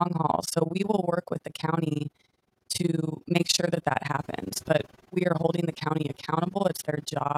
haul. So we will work with the county to make sure that that happens. But we are holding the county accountable. It's their job